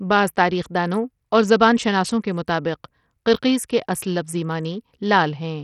بعض تاریخ دانوں اور زبان شناسوں کے مطابق قرقیز کے اصل لفظی معنی لال ہیں ۔